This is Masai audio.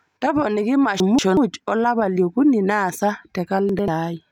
toponiki mashon muuj olapa li okuni naasa te rccg te kalenda aai